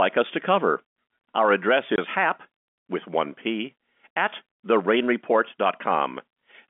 like us to cover. Our address is hap, with one P, at therainreport.com.